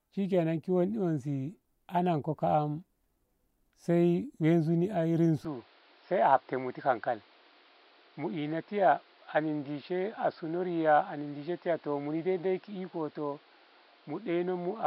shikenan ki wonde wonse anakko kam sai woi zunu ai rinsu sai a hafte mu ti hankal mu ina tiya ana dishe suno riya ana dishe tiya toh muni dai ndeyi ki ikoto mu ɗeino mu